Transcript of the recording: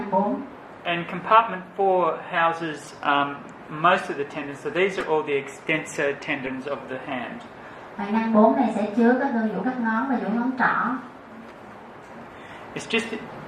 ngăn 4 And compartment 4 houses um, most of the tendons, so these are all the extensor tendons of the hand. Và ngăn 4 này sẽ chứa các cơ vũ các ngón và vũ ngón trỏ. It's just